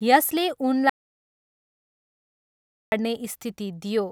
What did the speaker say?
यसले उनलाई गाड्ने स्थिति दियो।